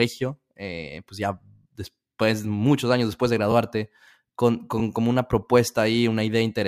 colegio, eh, pues ya después, muchos años después de graduarte, con, con como una propuesta ahí, una idea